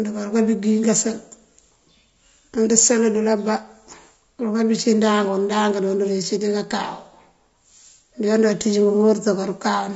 und kárúka bíi bëyigasël. Und igasëlërël ëëmba, urukáa cí undáankú ndáankú und kácírí karëw. Und káanţíj umorëta kaadu karëwuná,